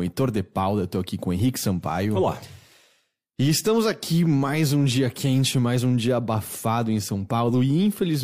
Heitor De Paula, tô aqui com o Henrique Sampaio. Olá. E estamos aqui mais um dia quente, mais um dia abafado em São Paulo e